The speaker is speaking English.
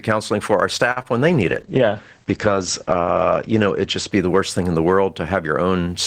counseling for our staff when they need it. Yeah. Because, uh, you know, it'd just be the worst thing in the world to have your own